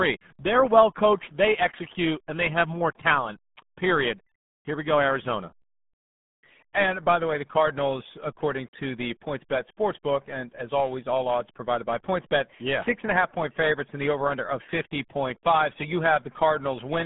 They're well coached, they execute, and they have more talent, period. Here we go, Arizona. And by the way, the Cardinals, according to the PointsBet Sportsbook, and as always, all odds provided by PointsBet, yeah. six and a half point favorites in the over under of 50.5. So you have the Cardinals winning